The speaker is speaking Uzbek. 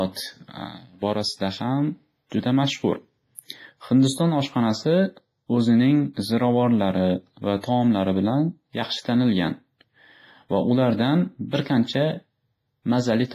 borasida ham juda mashxur. Hindiston oshxonasi o'zining ziravorlari va taomlari bilan yaxshi tanilgan va ulardan bir qancha mazali